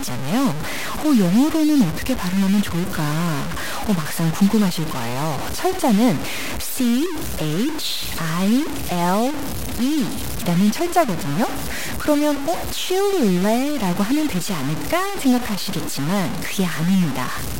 있잖아요. 어, 영어로는 어떻게 발음하면 좋을까? 어, 막상 궁금하실 거예요. 철자는 C, H, I, L, 이라는 철자거든요. 그러면 어 칠레라고 하면 되지 않을까 생각하시겠지만 그게 아닙니다.